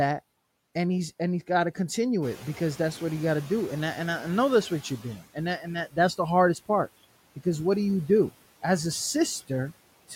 that, and he's and he's got to continue it because that's what he got to do. And that, and I know that's what you're doing, and that, and that that's the hardest part because what do you do as a sister to